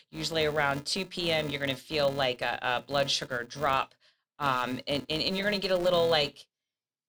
usually around 2 p.m., you're going to feel like a, a, blood sugar drop. Um, and, and, and you're going to get a little like